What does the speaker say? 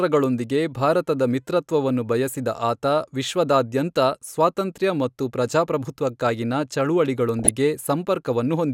ಹೊರರಾಷ್ಟ್ರಗಳೊಂದಿಗೆ ಭಾರತದ ಮಿತ್ರತ್ವವನ್ನು ಬಯಸಿದ ಆತ, ವಿಶ್ವದಾದ್ಯಂತ ಸ್ವಾತಂತ್ರ್ಯ ಮತ್ತು ಪ್ರಜಾಪ್ರಭುತ್ವಕ್ಕಾಗಿನ ಚಳುವಳಿಗಳೊಂದಿಗೆ ಸಂಪರ್ಕವನ್ನು